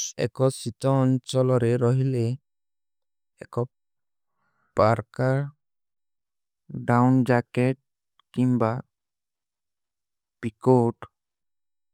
ଏକୋ ସିତା ଅଂଚଲରେ ରହିଲେ ଏକୋ ପାରକାର। ଡାଉନ ଜାକେଟ, କିମବା, ପିକୋଟ,